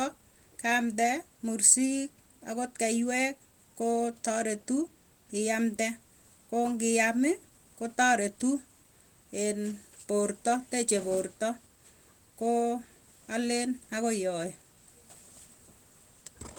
keamde mursik. Akot keiwek koo taretu, iamte ko ngiami kotaretu iin porta. Teche porta, koo alen akoi yoe.